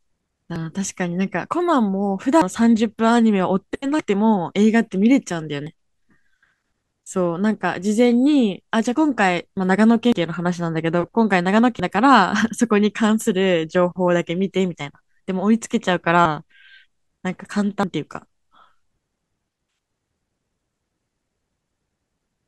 あー確かになんかコナンも普段の30分アニメを追ってなくても映画って見れちゃうんだよね。そうなんか事前にあじゃあ今回、まあ、長野県警の話なんだけど今回長野県だから そこに関する情報だけ見てみたいな。でも追いつけちゃうからなんか簡単っていうか。